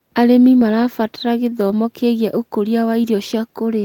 arĩmi marabatara gĩthomo kĩgiĩ ũkũria wa irio cia kũria.